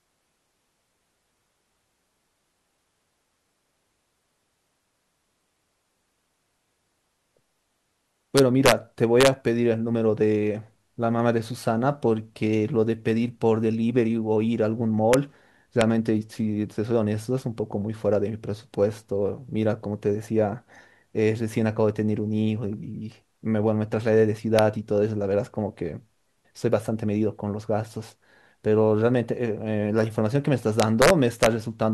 Bueno, mira, te voy a pedir el número de la mamá de Susana porque lo de pedir por delivery o ir a algún mall, realmente, si te soy honesto, es un poco muy fuera de mi presupuesto. Mira, como te decía, eh, recién acabo de tener un hijo y, y me, bueno, me trasladé de ciudad y todo eso, la verdad es como que soy bastante medido con los gastos, pero realmente eh, eh, la información que me estás dando me está resultando